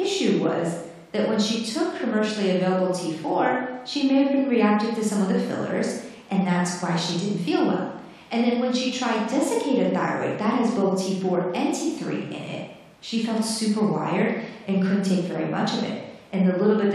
issue was that when she took commercially available T4, she may have been reacting to some of the fillers, and that's why she didn't feel well. And then when she tried desiccated thyroid, that has both T4 and T3 in it, she felt super wired and couldn't take very much of it. And the little bit